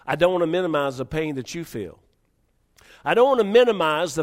I don't want to minimize the pain that you feel. I don't want to minimize the